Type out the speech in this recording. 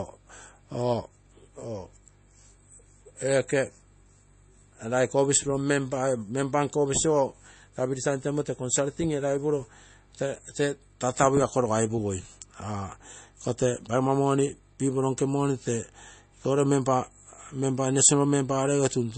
or ee oke official member, member nke office oso free time tentemungu tee consulting eraipuro taa taapu igako rogaspugui iko tee paigomma money, pipoi nke money tee ikogere member national member erego